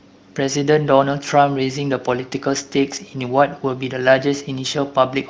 President Donald Trump raising the political stakes in what would be the largest initial public